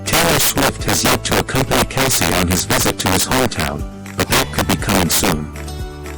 Taylor Swift has yet to accompany Kelce on his visit to his hometown, but that could be coming soon.